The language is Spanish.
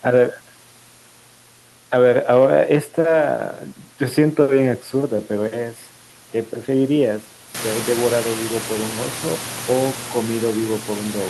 A ver, a ver, ahora esta, yo siento bien absurda, pero es, ¿qué preferirías? ¿Ser devorado vivo por un oso o comido vivo por un